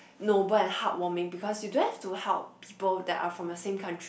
noble and heartwarming because you don't have to help people that are from the same country